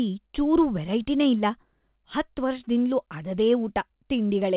ಚೂರೂ ವೆರೈಟಿನೇ ಇಲ್ಲ, ಹತ್ತ್‌ ವರ್ಷದಿಂದ್ಲೂ ಅದದೇ ಊಟ, ತಿಂಡಿಗಳೇ